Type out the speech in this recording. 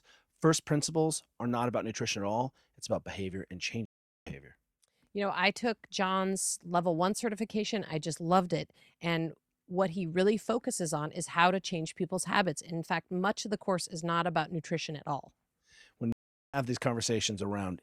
First principles are not about nutrition at all, it's about behavior and changing behavior. You know, I took John's level one certification, I just loved it. And what he really focuses on is how to change people's habits. In fact, much of the course is not about nutrition at all. When have these conversations around